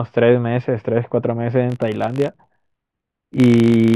tres meses, tres, cuatro meses en Tailandia y,